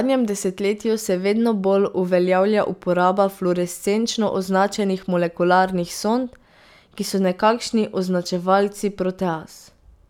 zadnjem desetletju se vedno bolj uveljavlja uporaba fluorescenčno označenih molekularnih sond, ki so nekakšni označevalci proteaz.